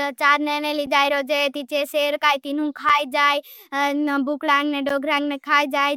चार ने नेली जाई। रोजे तीछे सेर काई तीनों खाई जाई बुक्डांग ने डोग्रांग ने खाई जाई।